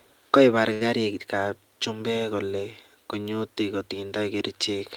Koibar kariik ab chumbek kole kunyutik kotindai kerchek